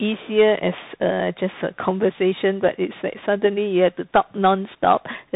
easier as a just a conversation but it's like suddenly you have to talk non stop